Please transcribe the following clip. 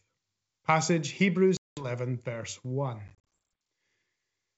Passage Hebrews 11, verse 1.